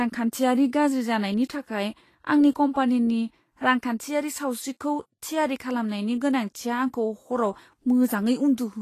रांखान्थियारि गाज्रि जानायनि थाखाय आंनि कम्पानिनि रांखान्थियारि सावस्रिखौ थियारि खालामनायनि गोनांथिया आंखौ हराव मोजाङै उन्दुहोआ।